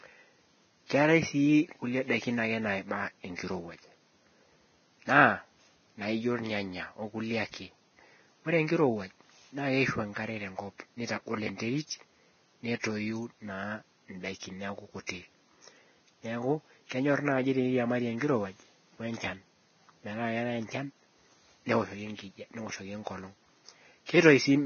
keetae sii kulie daikin ake naiba enkirowuaj naijo inyanya okulie ake, ore enkirowuaj naa keishu enkare tenkop nitagol enterit netoyu naa idakin neeku kutik neeku kenyor naaji teneiria mari enkirowuaj wechan metaa keetae enchan newoshoki enkiti olong' kitoi sii